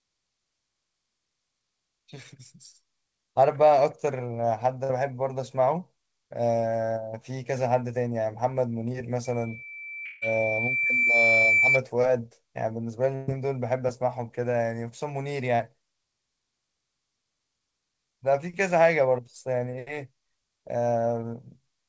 عارف بقى أكتر حد أنا بحب برضه أسمعه آه في كذا حد تاني يعني محمد منير مثلا آه ممكن آه محمد فؤاد يعني بالنسبة لي الاتنين دول بحب أسمعهم كده يعني خصوصا منير يعني ده في كذا حاجة برضه بس يعني إيه آه